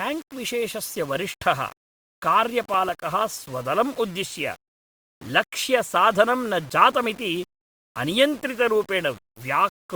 Bank विशेषस्य वरिष्ठः कार्यपालकः स्वदलम् उद्दिश्य लक्ष्यसाधनं न जातमिति अनियन्त्रितरूपेण व्याक्रोशत्।